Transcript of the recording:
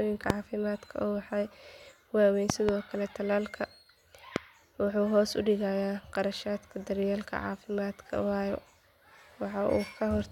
caafimaad oo waaweyn sidoo kale tallalka wuxuu hoos u dhigaa kharashaadka daryeelka caafimaadka waayo waxa uu ka